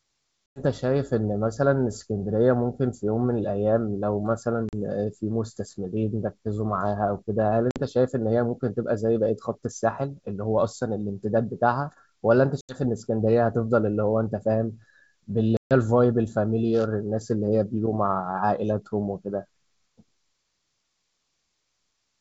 انت شايف ان مثلا اسكندرية ممكن في يوم من الايام لو مثلا في مستثمرين ركزوا معاها او كده هل انت شايف ان هي ممكن تبقى زي بقية خط الساحل اللي هو اصلا الامتداد بتاعها ولا انت شايف ان اسكندرية هتفضل اللي هو انت فاهم باللي الفايب الفاميليار الناس اللي هي بيجوا مع عائلاتهم وكده